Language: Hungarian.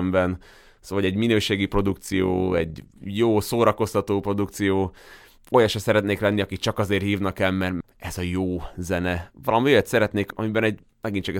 Szóval egy minőségi produkció, egy jó szórakoztató produkció, olyan se szeretnék lenni, aki csak azért hívnak el, mert ez a jó zene. Valami olyat szeretnék, amiben egy megint csak ezt